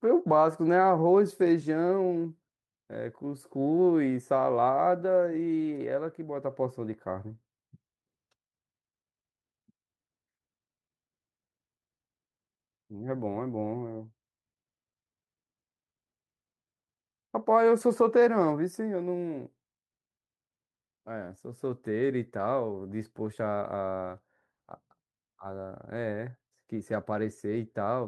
Foi o básico, né? Arroz, feijão, é, cuscuz, salada e ela que bota a porção de carne. É bom, é bom. Eu... Rapaz, eu sou solteirão, viu? sim? Eu não. É, sou solteiro e tal, disposto a, a, a- a- É, que se aparecer e tal,